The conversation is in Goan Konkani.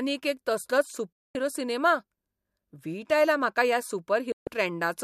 आनीक एक तसलोच सुपरहिरो सिनेमा? वीट आयला म्हाका ह्या सुपरहिरो ट्रॅन्डाचो.